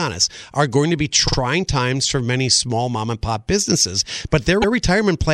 honest, are going to be trying times for many small mom and pop businesses. But their retirement plan